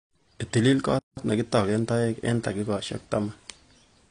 Itilil kot nekitoken toek eng dakikaishek taman